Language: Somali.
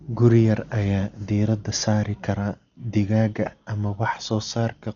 Guri yar ayaa diiradda saari kara digaaga ama wax soo saarka